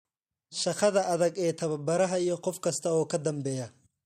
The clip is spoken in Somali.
Shaqada adag ee tababaraha iyo qof kasta oo ka dambeeya.